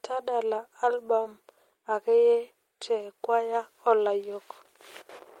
tadala album akeye te kwaya olayiok